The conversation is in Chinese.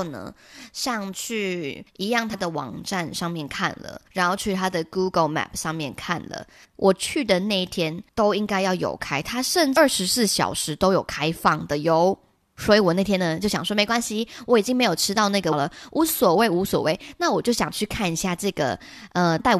呢，上去一样，它的网站上面看了，然后去它的 Google Map 上面看了，我去的那一天都应该要有开，它甚二十四小时都有开放的哟。所以我那天呢就想说，没关系，我已经没有吃到那个了，无所谓，无所谓。那我就想去看一下这个呃代